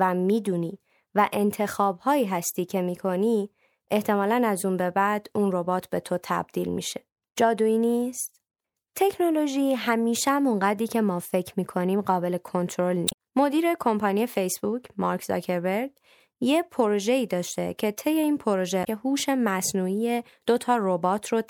و میدونی و انتخاب هستی که میکنی احتمالا از اون به بعد اون ربات به تو تبدیل میشه. جادویی نیست؟ تکنولوژی همیشه هم که ما فکر میکنیم قابل کنترل مدیر کمپانی فیسبوک مارک زاکربرگ یه پروژه ای داشته که طی این پروژه که هوش مصنوعی دوتا ربات رو